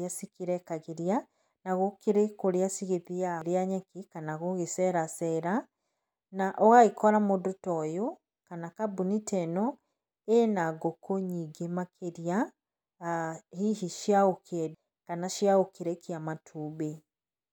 ci kĩrekagĩria na ũkĩrĩ kũrĩa cigĩthiaga gũkĩrĩa nyeki kana gũgĩcera cera na ũgagikora mũndũ ta ũyũ, kana kambuni ta ĩno, ĩna ngũkũ nyingĩ makĩrĩa na hihi cia gũkĩendia kana cia gũkĩrekia matumbĩ.